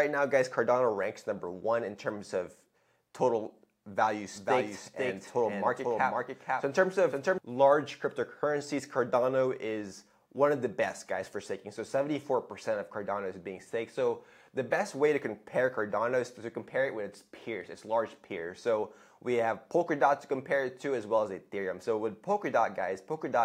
right now, guys, Cardano ranks number one in terms of total value staked and total market cap. So in terms of large cryptocurrencies, Cardano is one of the best guys for staking. So 74% of Cardano is being staked. So the best way to compare Cardano is to compare it with its peers, its large peers. So we have Polkadot to compare it to as well as Ethereum. So with Polkadot guys, Polkadot